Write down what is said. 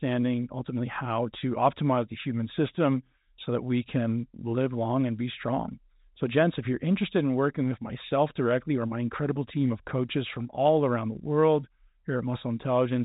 understanding ultimately how to optimize the human system so that we can live long and be strong. So, gents, if you're interested in working with myself directly or my incredible team of coaches from all around the world here at Muscle Intelligence,